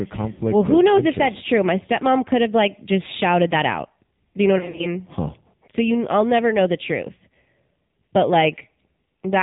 a conflict. Well, who knows interest. if that's true? My stepmom could have like just shouted that out. Do you know what I mean? Huh. So you, I'll never know the truth. But like that,